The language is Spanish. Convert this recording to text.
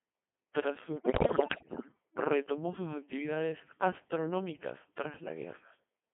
Tras su recuperación, retomó sus actividades astronómicas tras la guerra.